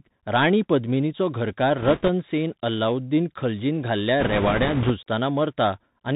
राणी पद्मिनीचो घरकार रतन सेन अलाउद्दीन खलजीन घाल्ल्या रेवाड्यांत झुजतना मरता, आनी